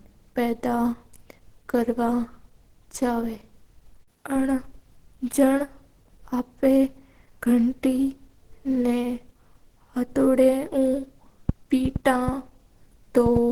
आपा बिन मैन कम्पनीन करा हा। और बिन माता पर हथौड़ा उ पीता